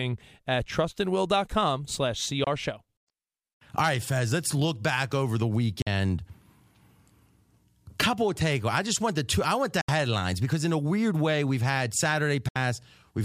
at trustandwill.com slash CR show. All right, Fez, let's look back over the weekend – couple of takeaways. I just want the two. I want the headlines because in a weird way, we've had Saturday pass, we've